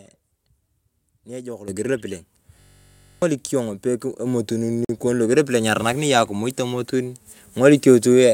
nyejok loger lopelem inyaranakinea akimuj tomotun king’olik yong tu